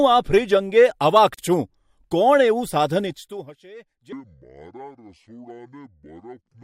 આ ફ્રિજ અંગે અવાક છું, કોણ એવું સાધન ઇચ્છતું હશે જે મારા રસોડાને બરફના